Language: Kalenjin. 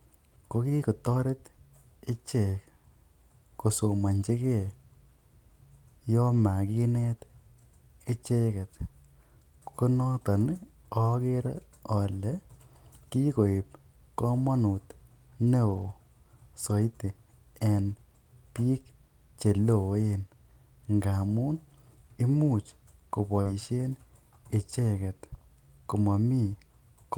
ko kikotoret ichek kosomonchike yoon makinet icheket, konoton okere olee kikoib komonut neoo soiti en biik cheloen ngamun imuch koboishen icheket komomi